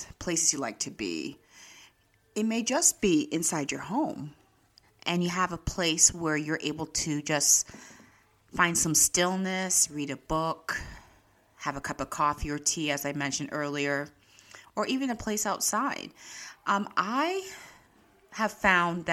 places you like to be. It may just be inside your home and you have a place where you're able to just find some stillness, read a book, have a cup of coffee or tea, as I mentioned earlier, or even a place outside. Um, I have found